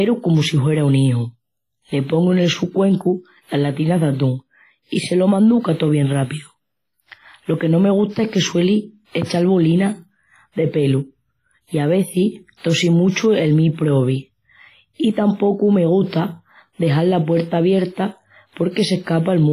quieru comu si huera un iju, le pongu nel su cuencu las latinas d'atún i se lo manduca tó bien rápidu. Lo que no me gusta es que sueli echal bolinas de pelu i a vezis tosi muchu el mi probi i tampocu me gusta dexal la puerta abierta, porque s'escapa el mu